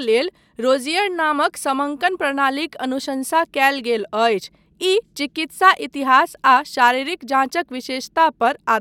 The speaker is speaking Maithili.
लेल रोज़ियर नामक समङ्कन प्रणालीक अनुशंसा कयल गेल अछि, ई चिकित्सा इतिहास आ शारीरिक जाँचक विशेषता पर